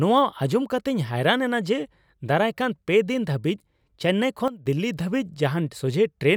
ᱢᱚᱣᱟ ᱟᱸᱡᱚᱢ ᱠᱟᱛᱮᱧ ᱦᱚᱭᱨᱟᱱ ᱮᱱᱟ ᱡᱮ, ᱫᱟᱨᱟᱭᱠᱟᱱ ᱯᱮ ᱫᱤᱱ ᱦᱟᱹᱵᱤᱡ ᱪᱮᱱᱱᱟᱭ ᱠᱷᱚᱱ ᱫᱤᱞᱞᱤ ᱫᱷᱟᱹᱵᱤᱡ ᱡᱟᱦᱟᱱ ᱥᱚᱡᱷᱮ ᱴᱨᱮᱱ